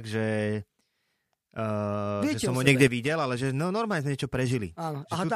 že, uh, že som ho niekde videl, ale že no, normálne sme niečo prežili. Áno. Aha, tuto,